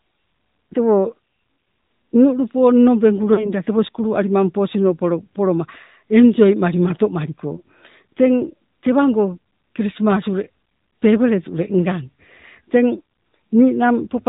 tewo inulupo, inobengu loida tewo sukulu alimampo awa osino poloma enjoy malima oto maliko. Teng tewango krismas ule favourite ule ngang, teng ninang